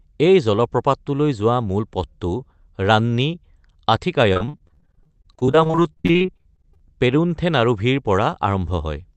এই জলপ্ৰপাতটোলৈ যোৱা মূল পথটো ৰান্নী- আথিকায়ম- কুডামুৰুট্টি -পেৰুন্থেনাৰুভিৰ পৰা আৰম্ভ হয়।